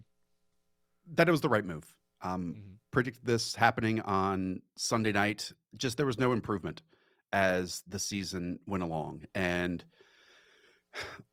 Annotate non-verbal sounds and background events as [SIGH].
That it was the right move. Um, mm-hmm. this happening on Sunday night. Just there was no improvement as the season went along. And [SIGHS]